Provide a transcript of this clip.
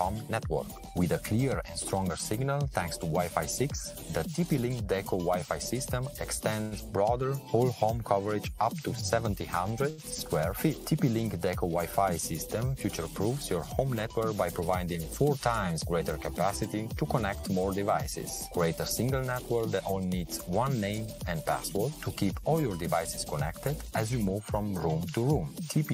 home network. With a clear and stronger signal thanks to Wi-Fi 6, the TP-Link Deco Wi-Fi system extends broader whole home coverage up to 700 square feet. TP-Link Deco Wi-Fi system future-proofs your home network by providing four times greater capacity to connect more devices. Create a single network that only needs one name and password to keep all your devices connected as you move from room to room.